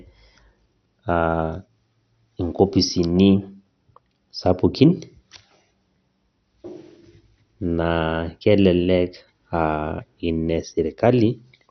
inkopisini sapukin naa kelelek aa ine sirkali